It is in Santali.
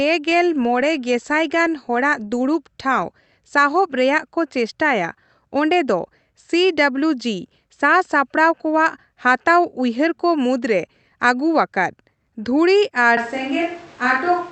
᱓᱕ ᱜᱮᱞ ᱢᱚᱲᱮ ᱜᱮᱥᱟᱭ ᱜᱟᱱ ᱦᱚᱲᱟᱜ ᱫᱩᱲᱩᱵ ᱴᱷᱟᱶ ᱥᱟᱦᱚᱵ ᱨᱮᱭᱟᱜ ᱠᱚ ᱪᱮᱥᱴᱟᱭᱟ, ᱚᱸᱰᱮ ᱫᱚ ᱥᱤᱹᱰᱚᱵᱞᱤᱣᱹᱡᱤ ᱥᱟᱼᱥᱟᱯᱟᱲᱟᱣ ᱠᱚᱣᱟᱜ ᱦᱟᱛᱟᱣ ᱩᱭᱦᱟᱹᱨ ᱠᱚ ᱢᱩᱫᱽᱨᱮ ᱟᱹᱜᱩᱣ ᱟᱠᱟᱫ, ᱫᱷᱩᱲᱤ ᱟᱨ ᱥᱮᱸᱜᱮᱞ ᱟᱴᱚᱠ ᱠᱚᱴᱷᱟ